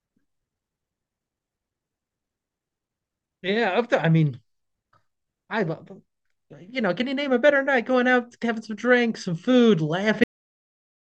Yeah, up to, I mean, I love you know, can you name a better night going out, having some drinks, some food, laughing